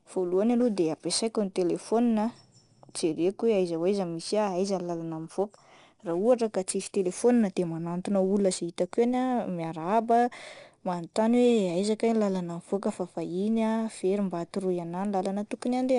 voalohany aloha dia ampiasaiko ny telefona ah jereko hoe aiza ho aiza no misy ah, aiza ny làlana mivoaka, raha ohatra ka tsisy telefona dia manatona izay olona hitako any ah, miarahaba ,manontany hoe aiza kay ny làlana mivoaka fa vahiny aho, very, mba atoroy ahy ny làlana tokony